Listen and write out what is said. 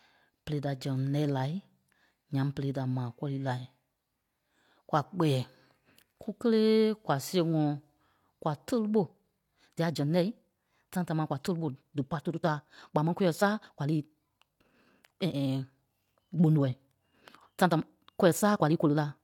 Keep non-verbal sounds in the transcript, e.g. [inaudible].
berei da zɛŋ ŋí lɛ́i lai ǹyaŋ berei da maa kɔ́rii lai. Kwa kpɛ̀ɛ, kú kélee kwa see ŋɔ́nɔ kwa tóli ɓó dîai zɛŋ nɛ́i, tãi támaa kwa tóli ɓo dípa Tototaa kpaa máŋ kûɛ sâa liî [hesitation] Gbôŋnɔi. Tãi tám [hesitation] kûɛ sâa, kwa liî Kolila.